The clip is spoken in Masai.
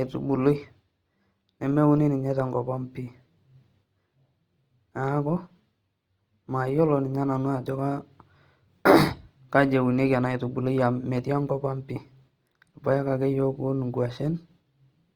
aitubului nemeuni ninye tenkopang pi , neak mayiolo ninye nanu ajo kaji eunieki ena aitubului amu metii enkop ang , irpaek ake yiok kiun, inkwashen,